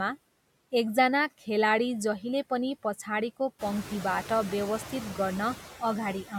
एकजना खेलाडी जहिले पनि पछाडिको पङ्क्तिबाट व्यवस्थित गर्न अगाडि